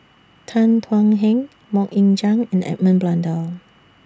Tan Thuan Heng Mok Ying Jang and Edmund Blundell